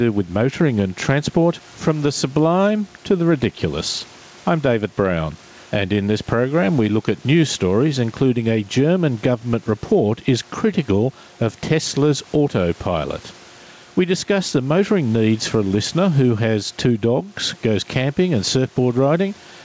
do with motoring and transport, from the sublime to the ridiculous. I'm David Brown, and in this program we look at news stories, including a German government report is critical of Tesla's autopilot. We discuss the motoring needs for a listener who has two dogs, goes camping and surfboard riding,